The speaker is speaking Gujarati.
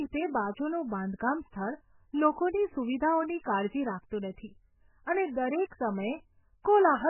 રીતે બાજુનું બાંધકામ સ્થળ લોકોની સુવિધાઓની કાળજી રાખતું નથી અને દરેક સમયે કોલાહલ